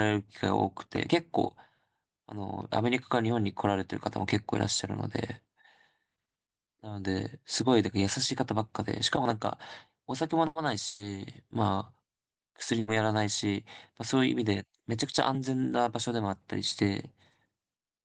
れる機会が多くて、結構、あの、アメリカから日本に来られてる方も結構いらっしゃるので、なので、すごい、だから優しい方ばっかで、しかもなんか、お酒も飲まないし、まあ、薬もやらないし、まあ、そういう意味で、めちゃくちゃ安全な場所でもあったりして、